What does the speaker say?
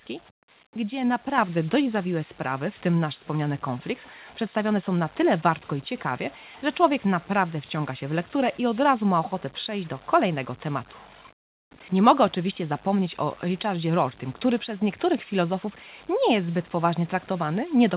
gdzie naprawdę dość zawiłe sprawy, w tym nasz wspomniany konflikt, przedstawione są na tyle wartko i ciekawie, że człowiek naprawdę wciąga się w lekturę i od razu ma ochotę przejść do kolejnego tematu. Nie mogę oczywiście zapomnieć o Richardzie Rortym, który przez niektórych filozofów nie jest zbyt poważnie traktowany, nie do